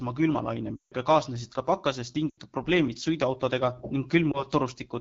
külmalaine, millega kaasnesid ka pakasest tingitud probleemid sõiduautodega ning külmuvad torustikud.